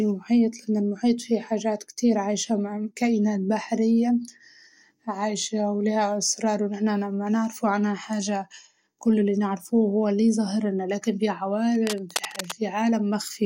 المحيط لأن المحيط فيه حاجات كتير عايشة مع كائنات بحرية عايشة وليها أسرار ونحنا ما نعرفوا عنها حاجة، كل اللي نعرفوه هو اللي ظاهرلنا لكن في عوالم في ح- في عالم مخفي